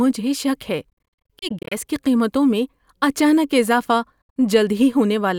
مجھے شک ہے کہ گیس کی قیمتوں میں اچانک اضافہ جلد ہی ہونے